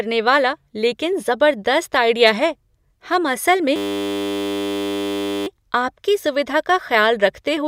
करने वाला, लेकिन ज़बरदस्त आइडिया है! हम असल में आपकी सुविधा का ख्याल रखते हुए